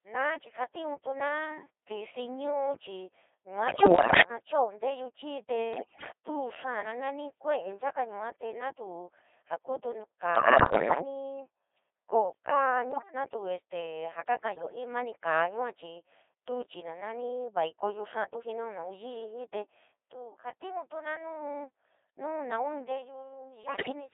naa chii jatiuntuna kisiñuú chii yua chii vaá xaa nteyu chii, tu xaa nu nani kué nchaka yua, te natu jaa kutu kaa nani ko´o kaa natu este jass kakayo jii mani kaa yua chii tuo chii na nani vaikoyo xaa tu jinio naun yi´i jii te tuu jatiu na nunu naun teyu yachii ni